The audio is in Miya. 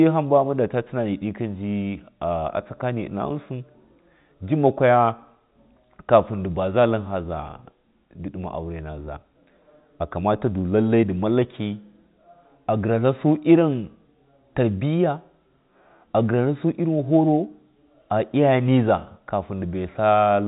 haba mudata tunani dikɨn atsakanin ghɨnsi ji makwaga kafin ndi vaza tlin haza ndɨ ɗima aurɚ naza kamatu lailai di mallake agharatlasu irin tarbiya a gharatlasu irin horo a iyayɚniza kafin ndi baitla